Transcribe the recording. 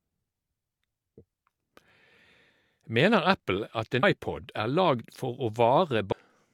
- Mener Apple at iPod er lagd for å vare